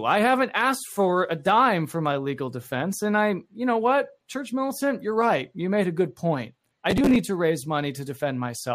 I haven't asked for a dime for my legal defense. And I, you know what, Church Militant, you're right. You made a good point. I do need to raise money to defend myself.